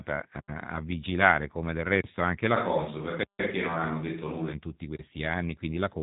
a, eh, a vigilare, come del resto anche la Consob, perché non hanno detto nulla in tutti questi anni, quindi la